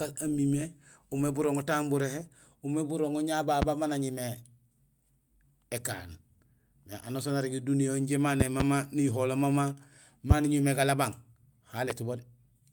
amimé umé buroŋol tahé buréhé, umé buroŋol ñababa ma nañumé ékaan, anusaan arégé duniyahool injé ma némama, niyuhowlo mama ma niñumé galabang, ho alét bo dé